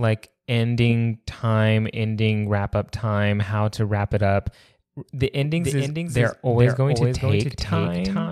like ending time, ending wrap up time, how to wrap it up. The endings is they're always going to take time,